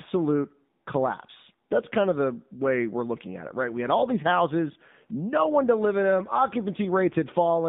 absolute collapse. That's kind of the way we're looking at it, right? We had all these houses, no one to live in them, occupancy rates had fallen,